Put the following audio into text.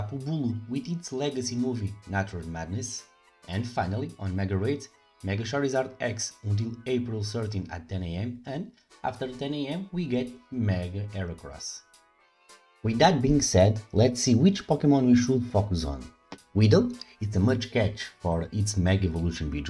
Tapu Bulu with its legacy movie Nature's Madness, and finally on Mega Raids Mega Charizard X until April 13 at 10am and after 10am we get Mega Heracross. With that being said, let's see which Pokemon we should focus on. Weedle, it's a much catch for its Mega Evolution Beedrill,